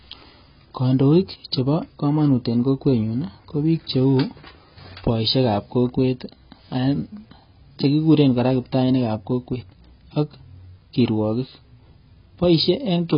Kandoik chebo komonut en kokwenyun kou boishekab kokwet i,ak chekikuren kora kiptainikab kokwet ak kirwokik, boishee en